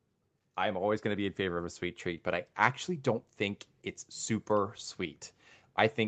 I'm always going to be in favor of a sweet treat, but I actually don't think it's super sweet. I think